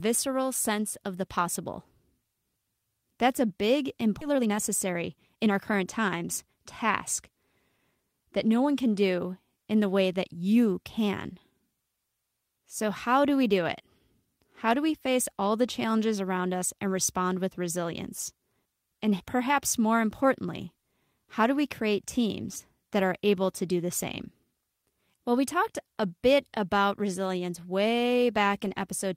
visceral sense of the possible. That's a big, important, particularly necessary in our current times task that no one can do in the way that you can. So, how do we do it? How do we face all the challenges around us and respond with resilience? And perhaps more importantly, how do we create teams that are able to do the same? Well, we talked a bit about resilience way back in episode